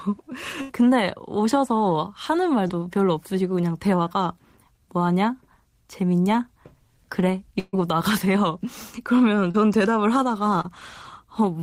근데 오셔서 하는 말도 별로 없으시고 그냥 대화가 뭐하냐? 재밌냐? 그래? 이러고 나가세요. 그러면 전 대답을 하다가 어,